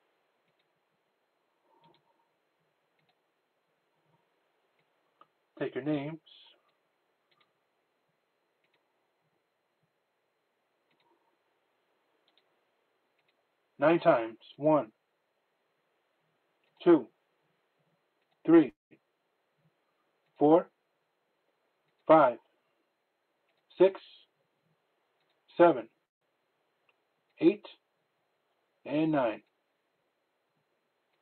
Take your names. Nine times. One, two, three, four, five, six, seven, eight, and nine.